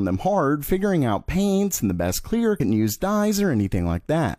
them hard, figuring out paints and the best clear couldn't use dyes or anything like that.